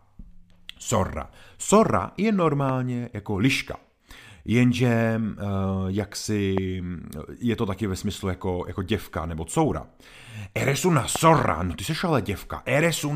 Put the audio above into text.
Sora. Sora je normálně jako liška. Jenže eh, jak si je to taky ve smyslu jako, jako děvka nebo coura. Eres una sorra, no ty seš ale děvka. Eres una